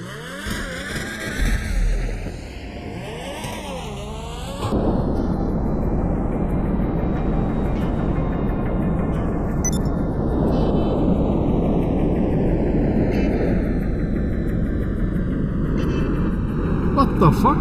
What the fuck?